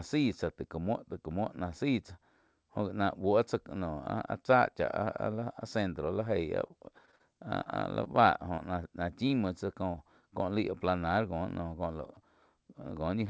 záh sáih taig cá muo, taig ca muo na sái tsáh jóh náh buo tsáh noh áh tsáh chá ah-ah centro li eih áh-áh lí báh joh náh-áh chim ko-ko laig aplanar cóh noh ñi